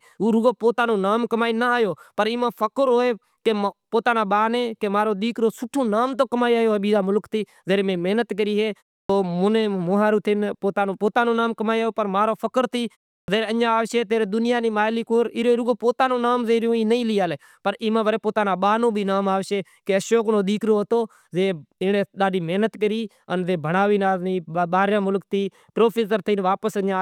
ہوں رگو پوتاں نوں نام کمائی ناں آیو۔ تو مانڑاں تو ایوا ایوا بیٹھا اہیں کہ گاڈیوں نویوں کری ہیں انجنڑ بھی ٹھاوی ایں پنچر بھی تھئی ایں تو کائیں بھی ہوئے تو ہیک سینکل بھی آوے تو کہے یار ٹھائی ڈے تو ٹھائی ڈیاں۔ رکشا رو ٹائر تھے گیو تو رکشا رو ٹائر بھی ٹھائی ڈیاں، رکشا نو چین تھی گیو چین نی سیٹنگ تھئی گئی کائیں بھی ہوئے